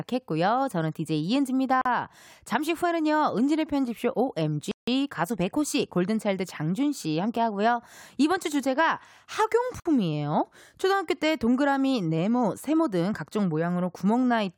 시작했고요. 저는 DJ 이은지입니다. 잠시 후에는요, 은진의 편집쇼 OMG, 가수 백호씨, 골든차일드 장준씨 함께 하고요. 이번 주 주제가 학용품이에요. 초등학교 때 동그라미, 네모, 세모 등 각종 모양으로 구멍나